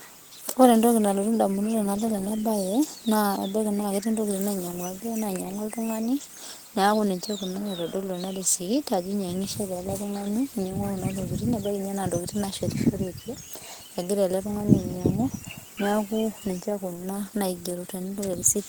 Ore entoki nalotu indamunot tenadol ena baye naa ebaiki naa ketii ntokiting' nainyanguaki naanyangua oltungani niaku ninche kuna naitodolu ena risiti ajo inyangishe ele tungani inyangua kuna tokiting ebiki naa ntokiting naashetishoreki ebaiki naa egira ele tungani ainyangu niaku ninche kuna naigero tena